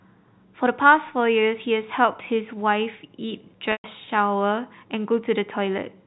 for the past four years he has helped his wife eat dress shower and go to the toilet